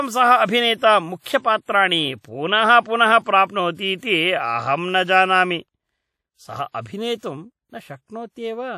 सः अभिनेता मुख्यपात्राणि पुनः पुनः प्राप्नोतीति अहं न जानामि। सः अभिनेतुं न शक्नोत्येव।